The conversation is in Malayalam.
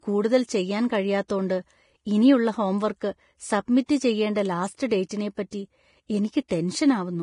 കൂടുതൽ ചെയ്യാന്‍ കഴിയാത്തോണ്ട് ഇനിയുള്ള ഹോംവര്‍ക്ക്‌ സബ്മിറ്റ് ചെയ്യേണ്ട ലാസ്റ്റ് ഡേറ്റിനെ പറ്റി എനിക്ക് ടെന്‍ഷന്‍ ആവുന്നു.